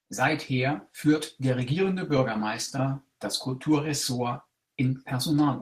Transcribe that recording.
Seither führt der Regierende Bürgermeister das Kulturressort in Personalunion.